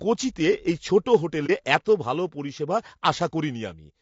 কোচিতে এই ছোট হোটেলে এত ভাল পরিষেবা আশা করিনি আমি!